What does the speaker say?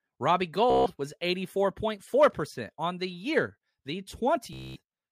Robbie Gould was 84.4% on the year, the 20th